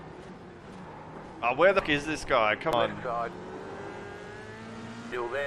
Oh, where the fuck is this guy? Come on. Still there,